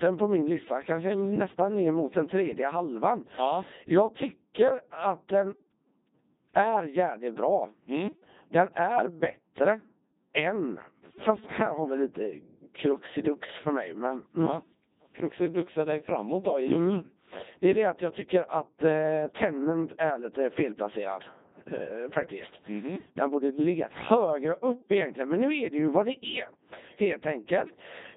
på min lista, kanske nästan ner mot den tredje halvan. Ja. Jag tycker att den är jävligt bra. Mm. Den är bättre än, fast här har vi lite kruxidux för mig. Men, mm. ja. Kruxiduxa dig framåt då i djungeln. Mm. Det är det att jag tycker att eh, Tenant är lite felplacerad eh, faktiskt. Mm -hmm. Den borde legat högre upp egentligen men nu är det ju vad det är. Helt enkelt.